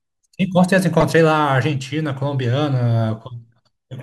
Sim, com certeza, encontrei lá argentina, colombiana, co-